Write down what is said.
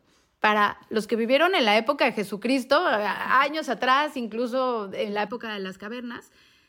Para los que vivieron en la época de Jesucristo, años atrás, incluso en la época de las cavernas,